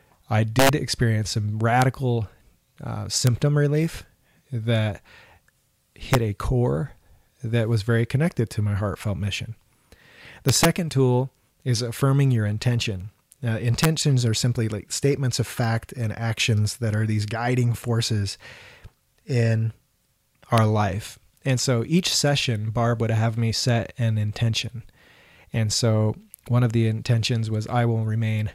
I did experience some radical uh, symptom relief that hit a core that was very connected to my heartfelt mission. The second tool is affirming your intention. Now, intentions are simply like statements of fact and actions that are these guiding forces in our life. And so each session, Barb would have me set an intention. And so one of the intentions was I will remain